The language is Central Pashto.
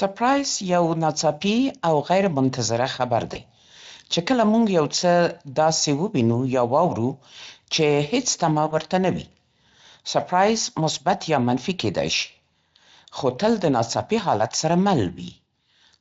سپرایز یو ناڅاپي او غیرمنتظره خبر چې کله موږ یو څه داسې ووینو یا واورو چې هیڅ تمه ورته نه وي. سپرایز مثبت یا منفي کیدای شي، خو تل د ناڅاپي حالت سره مل وي.